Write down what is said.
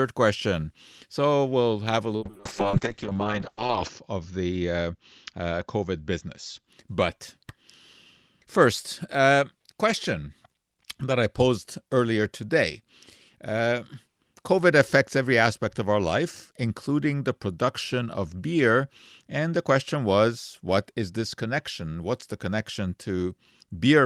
third question. So we'll have a little bit of fun. Take your mind off of the uh, uh, COVID business. But first, uh, question that I posed earlier today. Uh, COVID affects every aspect of our life, including the production of beer. And the question was, what is this connection? What's the connection to beer